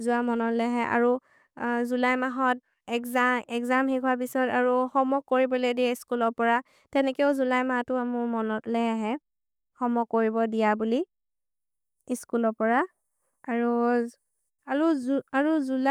जुऔ मनोले अहे। अरो जुलय् मा होद् एग्जम्, एग्जम् हिक्व पिस्व अरो होमो कोइबोले दिए इस्कुलो पर। तेनेकेओ जुलय् मातु अमु मनोले अहे, होमो कोइबोले दिअ बुलि इस्कुलो पर। अरो, अरो जुलय्